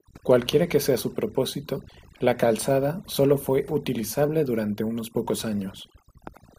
Cualquiera que sea su propósito, la calzada sólo fue utilizable durante unos pocos años.